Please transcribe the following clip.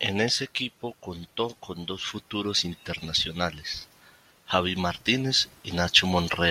En ese equipo contó con dos futuros internacionales: Javi Martínez y Nacho Monreal.